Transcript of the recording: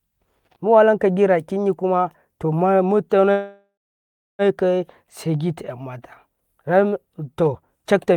muwa lanka girakinyi kuma to ma mutau neka yese segi ta emma mata ramto catta